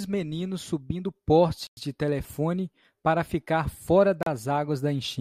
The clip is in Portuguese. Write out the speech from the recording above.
meninos subindo postes de telefone para ficar fora das águas da